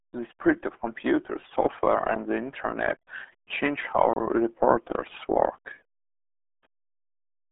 The spread of computers, software and the Internet changed how reporters work.